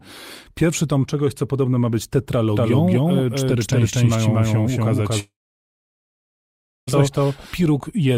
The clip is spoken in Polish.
pierwszy tom czegoś, co podobno ma być tetralogią. E, cztery części mają się ukazać to Piruk